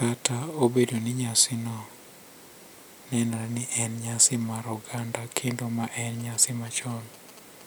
Kata obedo ni nyasino nenore ni en nyasi mar oganda kendo ma en nyasi machon, .